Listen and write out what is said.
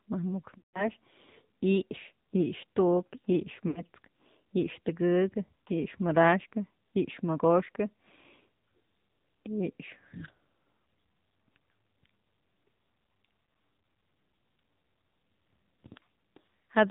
majk mo'ox madaxkë, i'ixë, i'ixë tu'uk, i'ixë met'skë, i'ixë tëkëk, i'ixë madaxkë, i'ixë mogoxkë, i'ixë